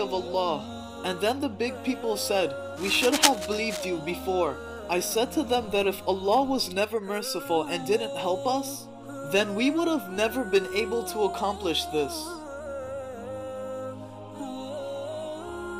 of Allah. And then the big people said, We should have believed you before. I said to them that if Allah was never merciful and didn't help us, then we would have never been able to accomplish this.